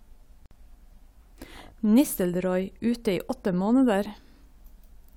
Nistelrooy ute i åtte måneder?